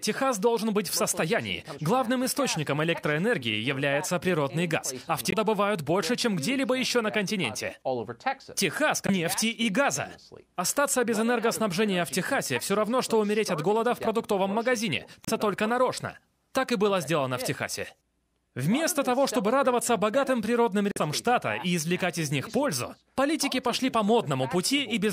Техас должен быть в состоянии. Главным источником электроэнергии является природный газ, а в добывают больше, чем где-либо еще на континенте. Техас, нефти и газа. Остаться без энергоснабжения в Техасе все равно, что умереть от голода в продуктовом магазине. только нарочно. Так и было сделано в Техасе. Вместо того, чтобы радоваться богатым природным ресурсам штата и извлекать из них пользу, политики пошли по модному пути и